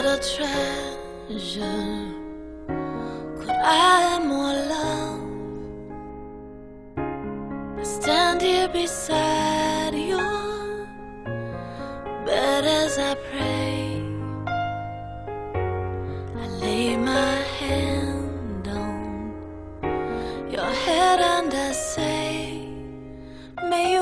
treasure could I have more love. I stand here beside your bed as I pray.